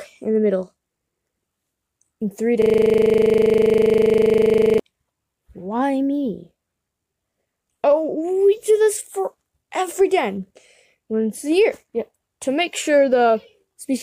in the middle. In three Why me? Oh, we do this for every den once a year. Yeah, to make sure the species